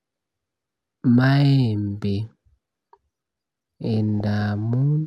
maembe ndamun